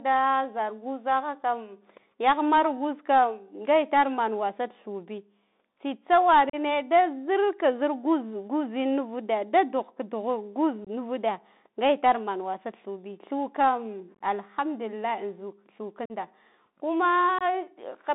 kinda zar gwozakha kam yagh mar gwuzkam nga itar man wasak thu bi tsitsa ware ne da zirka zirka gwuzu gwuzu ni nuva ude da dughka dugha gwuzu nuv ude nga itar man wasa thu bi thuw kam alhamdulillahi inzu thu vinda kuma khir